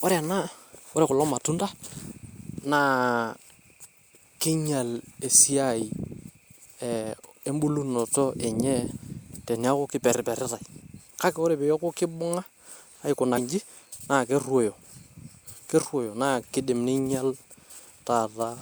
ore ena, ore kulo matunda naa kinyial esiai embulunoto enye teneaku kiperriperritae. Kake ore peeku kimbung`a aikunaki inchi naa keruoyo, keruoyo naa kidim ninyial taata